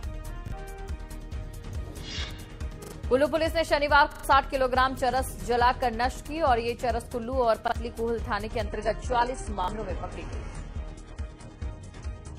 Kullu police ने शनिवार को 60 किलोग्राम चरस जलाकर नष्ट की और ये चरस कुल्लू और पतली कुहल थाने के अंतर्गत चालीस मामलों में पकड़ी गई